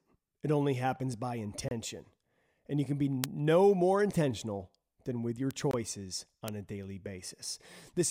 it only happens by intention. And you can be no more intentional than with your choices on a daily basis. This